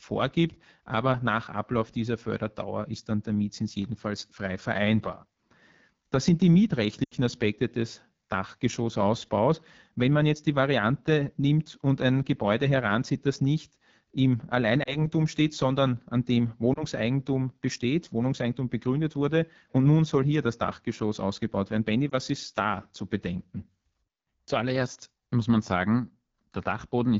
vorgibt, aber nach Ablauf dieser Förderdauer ist dann der Mietzins jedenfalls frei vereinbar. Das sind die mietrechtlichen Aspekte des Dachgeschossausbaus. Wenn man jetzt die Variante nimmt und ein Gebäude heranzieht, das nicht im Alleineigentum steht, sondern an dem Wohnungseigentum besteht, Wohnungseigentum begründet wurde und nun soll hier das Dachgeschoss ausgebaut werden. Benny, was ist da zu bedenken? Zuallererst muss man sagen, der Dachboden